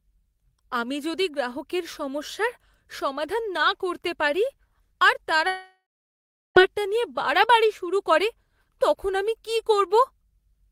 আমি যদি গ্রাহকের সমস্যার সমাধান না করতে পারি আর তারা ব্যাপারটা নিয়ে বাড়াবাড়ি শুরু করে তখন আমি কি করবো?